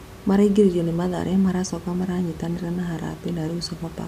Maraingĩririo nĩ Mathare maracoka maranyitanĩra na Harambee na rĩu Sofapaka.